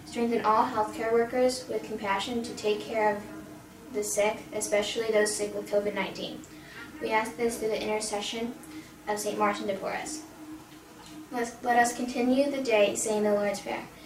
Strengthen all healthcare workers with compassion to take care of the sick, especially those sick with COVID-19. We ask this through the intercession of St. Martin de Porres. Let's, let us continue the day saying the Lord's Prayer.